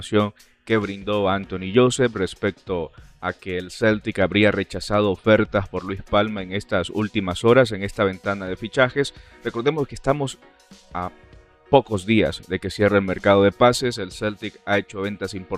información que brindó Anthony Joseph respecto a que el Celtic habría rechazado ofertas por Luis Palma en estas últimas horas, en esta ventana de fichajes. Recordemos que estamos a pocos días de que cierre el mercado de pases. El Celtic ha hecho ventas